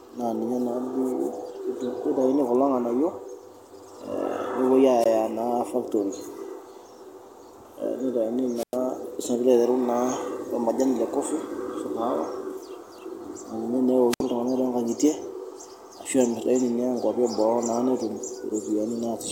naa kitayuni kulo nganayio nepoi aya naa factories. Nitayuni ormaasani naa le coffee, amu ninye eok iltunganak toonkangitie ashu eyai naa kwapi eboo pee tum ropiyiani naasisho